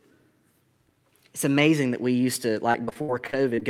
It's amazing that we used to, like before COVID,